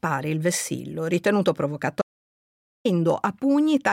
il vessillo, ritenuto provocatorio, prendendo a pugni tale